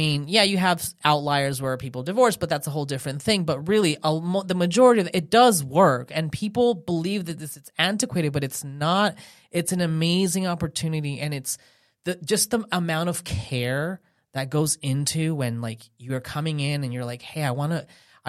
mean, yeah, you have outliers where people divorce, but that's a whole different thing. But really, a, the majority of it, does work, and people believe that this it's antiquated, but it's not. It's an amazing opportunity, and it's the just the amount of care that goes into when like you're coming in and you're like, hey, I want to.